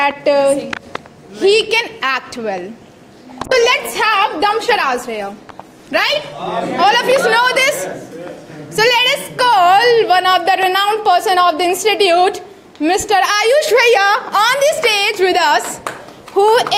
that uh, he can act well. So let's have Damsharaz Right? All of you know this? So let us call one of the renowned person of the institute, Mr. Ayush Bhaiya, on the stage with us, who